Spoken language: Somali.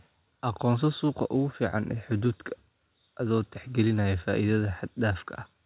Aqoonso suuqa ugu fiican ee hadhuudhkaaga adoo tixgelinaya faa'iidada xad dhaafka ah.